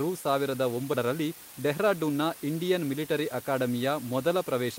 ಸಾವಿರದ ಒಂಬೈನೂರ ಮೂವತ್ತೆರೆಡರಲ್ಲಿ ಡೆಹ್ರಾಡೂನ್ನ ಇಂಡಿಯನ್ ಮಿಲಿಟರಿ ಅಕಾಡೆಮಿಯ ಮೊದಲ ಪ್ರವೇಶಕ್ಕೆ